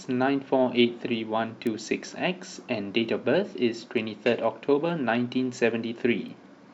nine four eight three one two six X and date of birth is twenty third October nineteen seventy three